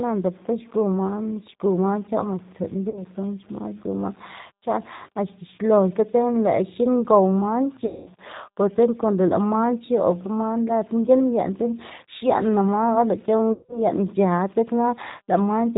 nanda be xgu man xgu man pchaꞌs mase tsiꞌn tson xman xgu man pchaꞌs axta xloxga dzekna lëꞌ xingow man c̲h̲ats bo dzekna konga lëꞌ man x̱oꞌbaga man lëd mginn yeꞌn dzekna xiënna man or lëꞌ c̲h̲ow yeꞌn c̲h̲a dzekna lëꞌ man